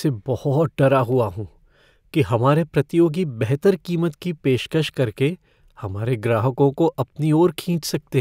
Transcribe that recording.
से बहुत डरा हुआ हूँ कि हमारे प्रतियोगी बेहतर कीमत की पेशकश करके हमारे ग्राहकों को अपनी ओर खींच सकते